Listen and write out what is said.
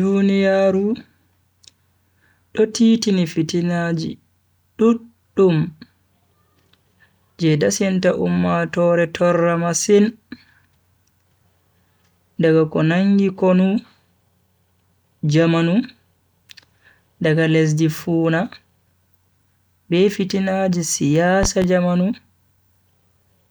Duniyaaru do titini fitinaji duddum je dasinta ummatoore torra masin, daga ko nangi konu jamanu daga lesdi fuuna be fitinaaji siyasa jamanu